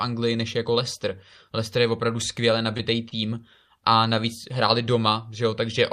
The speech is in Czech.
Anglii než jako Leicester. Leicester je opravdu skvěle nabitý tým a navíc hráli doma, že jo, takže